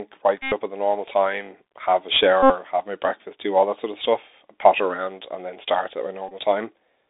Right, get up at the normal time, have a shower, have my breakfast, do all that sort of stuff, pot around, and then start at my normal time.